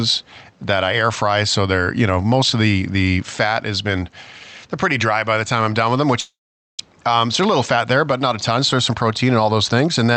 that I air fry. So they're, you know, most of the, the fat has been, they're pretty dry by the time I'm done with them, which Um, so a little fat there, but not a ton. So there's some protein and all those things. And